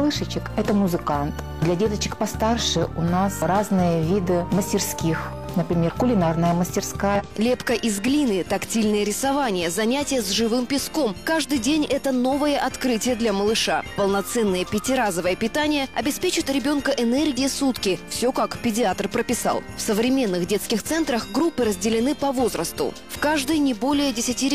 малышечек это музыкант. Для деточек постарше у нас разные виды мастерских. Например, кулинарная мастерская. Лепка из глины, тактильное рисование фехтование, занятия с живым песком. Каждый день это новое открытие для малыша. полноценное пятиразовое питание обеспечит ребенка энергией все сутки. Все как педиатр прописал. В современных детских центрах группы разделены по возрасту. В каждой не более 10